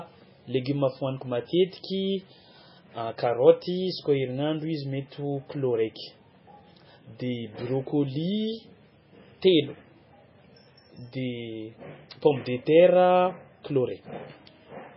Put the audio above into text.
legioma fohaniko matetiky a karaoty izy kôa herignandro izy mety ho kilao raiky de brocoli telo de pomme de terre kilao raiky.